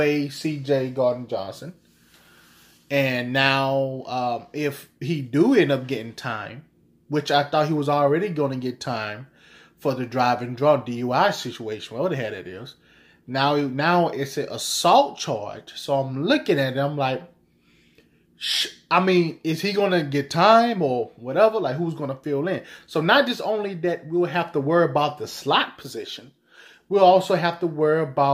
away C.J. Gardner Johnson, and now um, if he do end up getting time, which I thought he was already going to get time for the drive and drunk DUI situation, whatever the hell it is. Now, now it's an assault charge. So I'm looking at it. I'm like, I mean, is he going to get time or whatever? Like, who's going to fill in? So, not just only that we'll have to worry about the slot position, we'll also have to worry about